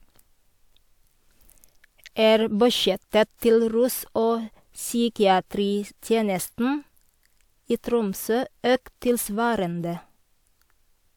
Er budsjettet til Rus og psykiatritjenesten i Tromsø økt tilsvarende?